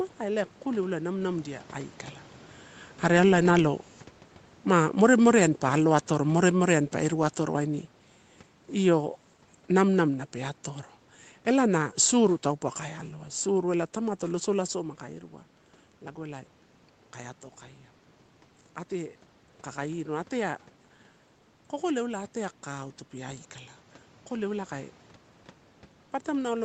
domalai ela kokooleu ela namunamudia aikala. Are ela nalo ma more moreani pa aloatoro, moremoreani pa iru atoro waini io namunamuuna pe atoro. Ela na suru taupa ka aloa, suru elae tamato losolasoma kai irua lago elae kai atokaia. Ate, kaka irunaa, atea kokoleu ela ate kaka atupia aika, kokoleu ela kai, papara taim nalo